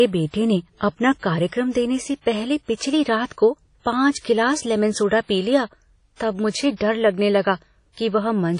बेटे ने अपना कार्यक्रम देने से पहले पिछली रात को पाँच गिलास लेमन सोडा पी लिया तब मुझे डर लगने लगा कि वह मंच